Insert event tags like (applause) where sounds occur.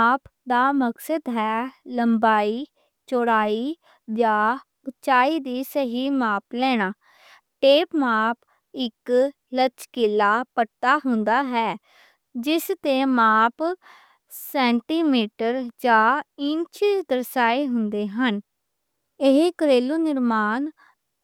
ماپ دا مقصد لمبائی، چوڑائی جا اوچائی دی صحیح ماپ لینا ہے۔ ٹیپ ماپ اک کومل پٹّا ہوندا ہے، جس تے ماپ (hesitation) سینٹی میٹر جا انچ دِکھائے ہندے ہن۔ ایہہ گھریلو نرمان